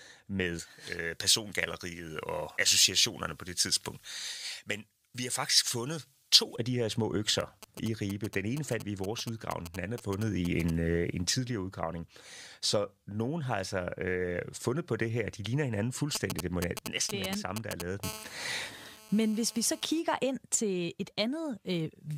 med øh, persongalleriet og associationerne på det tidspunkt. Men vi har faktisk fundet to af de her små økser i Ribe. Den ene fandt vi i vores udgravning, den anden er fundet i en, øh, en tidligere udgravning. Så nogen har altså øh, fundet på det her. De ligner hinanden fuldstændig. Det må næsten det er være den samme, der har lavet den. Men hvis vi så kigger ind til et andet øh,